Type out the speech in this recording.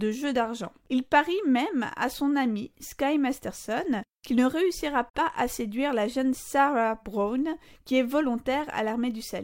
de jeux d'argent. Il parie même à son ami Sky Masterson qu'il ne réussira pas à séduire la jeune Sarah Brown, qui est volontaire à l'armée du salut.